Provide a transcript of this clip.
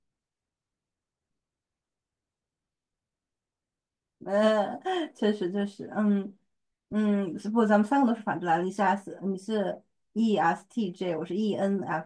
呃，确实确实，嗯嗯，是不，咱们三个都是反着来的，你是 S，你是 ESTJ，我是 ENFP，